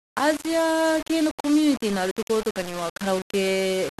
アジア系のコミュニティのあるところとかには、カラオケボ